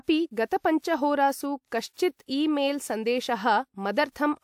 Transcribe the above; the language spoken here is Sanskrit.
अपि गतपञ्चहोरासु कश्चिद् ई मेल्.सन्देशः मदर्थम्